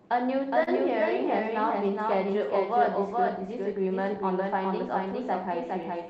a Newton hearing has now been scheduled over a disagree disagreement on the findings of two psychiatrists